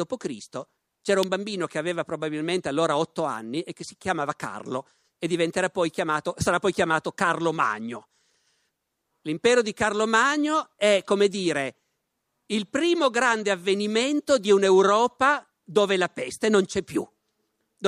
d.C. c'era un bambino che aveva probabilmente allora otto anni e che si chiamava Carlo e diventerà poi chiamato, sarà poi chiamato Carlo Magno. L'impero di Carlo Magno è, come dire, il primo grande avvenimento di un'Europa dove la peste non c'è più,